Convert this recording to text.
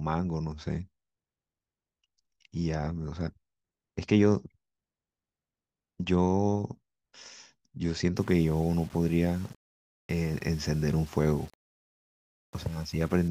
mango, no sé, y ya, o sea, es que yo, yo Yo siento que yo no podría eh, encender un fuego. O sea, así